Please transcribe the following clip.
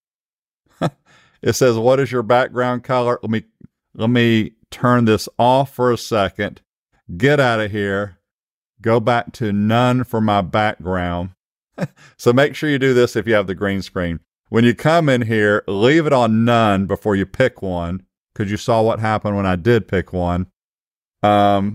it says, what is your background color? Let me, let me turn this off for a second, get out of here, go back to none for my background. so make sure you do this if you have the green screen. When you come in here, leave it on none before you pick one because you saw what happened when I did pick one. Um,